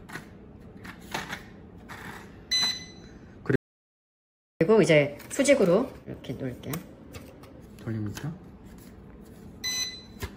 그리고 이제 수직으로 이렇게 놓을게요. 돌립니다.